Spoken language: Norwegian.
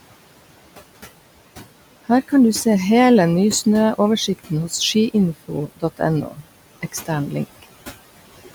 Her kan du se hele nysnø-oversikten hos skiinfo.no (ekstern link).